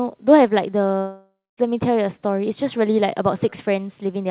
no don't have like the let me tell you the story is just really like about six friends living their